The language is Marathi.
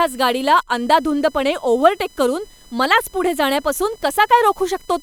गाडीला अंदाधुंदपणे ओव्हरटेक करून मलाच पुढे जाण्यापासून कसा काय रोखू शकतो